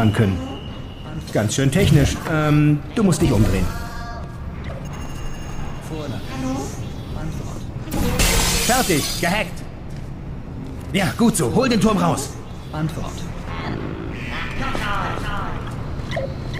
ran können. Ganz schön technisch. Ähm, du musst dich umdrehen. Antwort. Fertig, gehackt. Ja, gut so. Hol den Turm raus. Antwort.